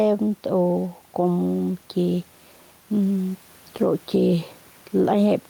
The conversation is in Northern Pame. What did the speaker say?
o como ki ru ki lejep